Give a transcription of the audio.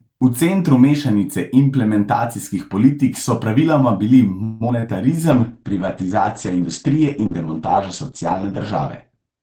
V centru mešanice implementacijskih politik so praviloma bili monetarizem, privatizacija industrije in demontaža socialne države.